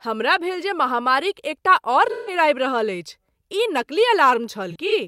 हमरा भेल जे महामारीक एकटा आओर आबि रहल अछि। ई नकली अलार्म छल की?